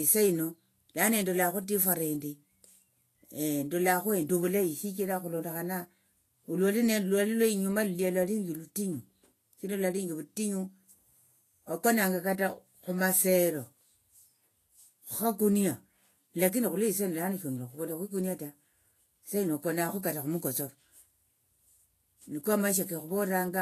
isahino lano endolakho tiffarent endolakho endi ovulayi shichira okhulondokhana olwali lweinyuma lulia lwalinji olutinyu shichira lwalinji ovutinyu wakonanga kata khumasero khukhakunia lakini khulwo isahino lano shanyala okhukona khwikunia ta sahino okonakho kata khumukotsoro niko amaisha kekhuvoleranga